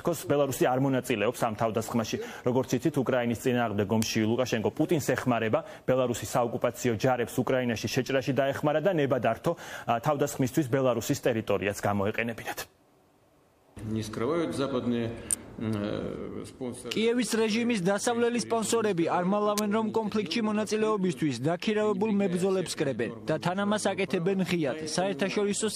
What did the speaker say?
თითქოს ბელარუსი არ მონაწილეობს ამ თავდასხმაში როგორც იცით უკრაინის წინააღმდეგ რომში ლუკაშენკო პუტინს ეხმარება ბელარუსის საოკუპაციო ჯარებს უკრაინაში შეჭრაში დაეხმარა და ნება დართო თავდასხმისთვის ბელარუსის ტერიტორიას გამოეყენებინათ. Не скрывают западные სპონსორები კიევის რეჟიმის დასავლელი სპონსორები არ მალავენ რომ კონფლიქტში მონაწილეობისთვის დაქირავებულ მებრძოლებს კრებენ და თანამას აკეთებენ ღიად საერთაშორისო